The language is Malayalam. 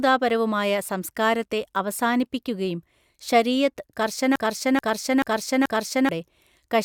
സഹിഷ്ണുതാപരവുമായ സംസ്കാരത്തെ അവസാനിപ്പിക്കുകയും ശരീഅത്ത് കർശനമായി